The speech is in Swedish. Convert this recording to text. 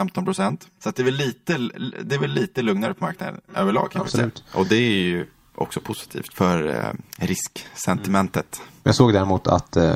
15 procent. Så det, är väl lite, det är väl lite lugnare på marknaden överlag kan Absolut. Och det är ju också positivt för eh, risksentimentet. Mm. Jag såg däremot att eh,